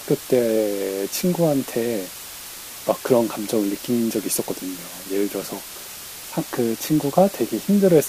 때 친구한테 막 그런 감정을 느낀 적이 있었거든요. 예를 들어서 그 친구가 되게 힘들어했을